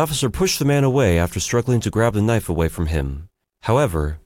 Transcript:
officer pushed the man away after struggling to grab the knife away from him. However,